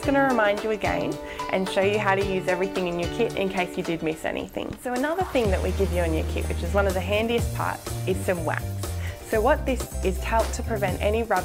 going to remind you again and show you how to use everything in your kit in case you did miss anything. So another thing that we give you in your kit, which is one of the handiest parts, is some wax. So what this does is to help to prevent any rubbing